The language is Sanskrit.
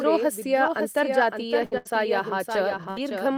विद्रोहस्य, अन्तर्जातीय हिंसायाः च दीर्घम्